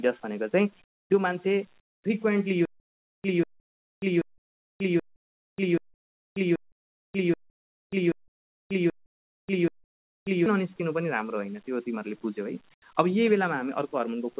भनेको चाहिँ त्यो मान्छे फ्रिक्वेन्टली ननिस्किनु पनि राम्रो होइन त्यो तिमीहरूले बुझ्यो है अब यही बेलामा हामी अर्को हर्मोनको